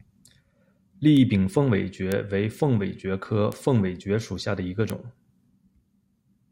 栗柄凤尾蕨为凤尾蕨科凤尾蕨属下的一个种。